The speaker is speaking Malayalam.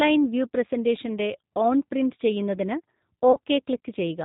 ലൈൻ വ്യൂ പ്രസന്റേഷന്റെ ഓൺ പ്രിന്റ് ചെയ്യുന്നതിന് ഓകെ ക്ലിക്ക് ചെയ്യുക.